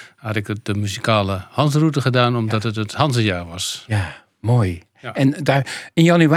had ik het de muzikale Hansroute gedaan, omdat het het Hansenjaar was. Ja, mooi. En daar, in januari